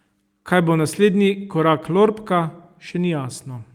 Kaj bo naslednji korak Lorbka še ni jasno.